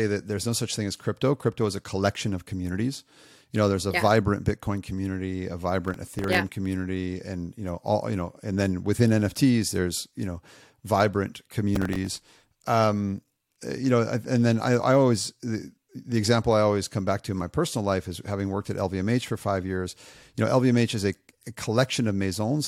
that there's no such thing as crypto. Crypto is a collection of communities. You know, there's a yeah. vibrant Bitcoin community, a vibrant Ethereum yeah. community, and you know all you know, and then within NFTs, there's you know vibrant communities. Um, you know, and then I, I always the, the example I always come back to in my personal life is having worked at LVMH for five years. You know, LVMH is a collection of maisons,